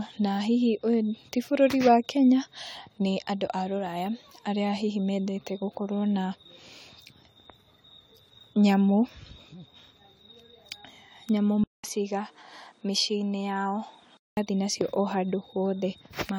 na hihi ũyũ ti bũrũri wa Kenya, nĩ andũ a rũraya arĩa hihi mendete gũkorwo na nyamũ, nyamũ magaciga mĩciĩ-inĩ yao, magathiĩ nacio o handũ hothe